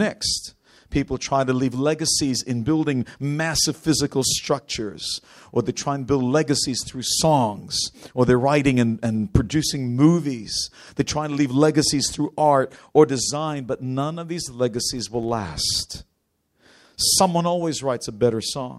next people try to leave legacies in building massive physical structures, or they try and build legacies through songs, or they're writing and, and producing movies. They are trying to leave legacies through art or design, but none of these legacies will last. Someone always writes a better song,